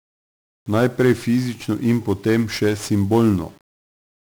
Najprej fizično in potem še simbolno.